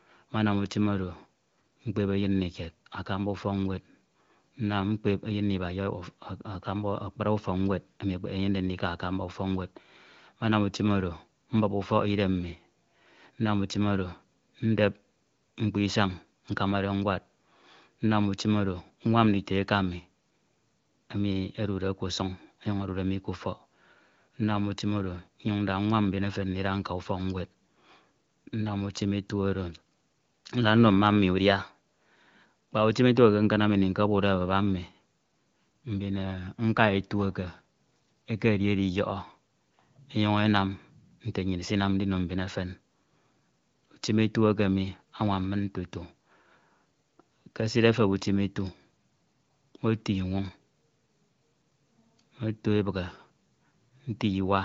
nnyiñ nkud k'utim efu Oro nda mkpep eyin nni kied akamba ufọk ñwed nda mkoep eyin kied akpri ufọk ñwed emi eyende ndika akamba ufọk ñwed manam utim oro mbup ufọk idem mmi. mmanam utim oro ndep mkpo isañ nkamade nwad nnam utim oro, nwam ndito eka mi, emi edude k'usuñ enyuñ esude mi k'ufọk nnyuñ nda mwam mbin efen ndida nka ufọk ñwed. Nnam utim etu oro nda nno mma mmi udia, kpak ufim etu oro ke nkanam ini nke bukde baba mmi, mbin nka etu eke ekededi ediyọhọ enyuñ enam nte nnyin isinamde ino mbin efen ufim etu eke mi anwam min etieti ke eside efep ufim etu, mmoto inwoñ mmo to ebighe nto iwa